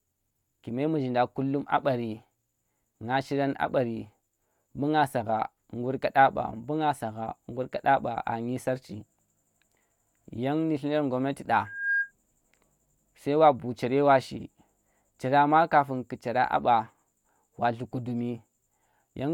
kume muzhinda kullum a ɓari nga shirana a ɓari mbu nga sagha ngur ka ɗa ɓa mbu nga sagha ngur kaɗa ɓa amyi sarchi yan nu llunar gomnati ɗa? sai wa buu chera wa shi chera ma kafun ku chereng a ɓa wa llee kudummi yan